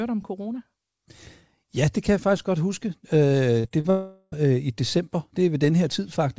om corona? Ja, det kan jeg faktisk godt huske. Øh, det øh, i december. Det er ved den her tid faktisk.